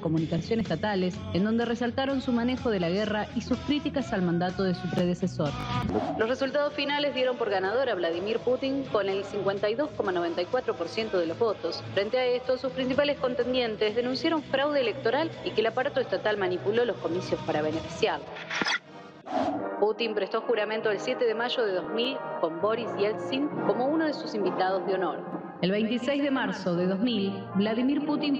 comunicación estatales, en donde resaltaron su manejo de la guerra y sus críticas al mandato de su predecesor. Los resultados finales dieron por ganador a Vladimir Putin con el 52,94% de los votos. Frente a esto, sus principales contendientes denunciaron fraude electoral y que el aparato estatal manipuló los comicios para beneficiarlo. Putin prestó juramento el 7 de mayo de 2000 con Boris Yeltsin como uno de sus invitados de honor. El 26 de marzo de 2000, Vladimir Putin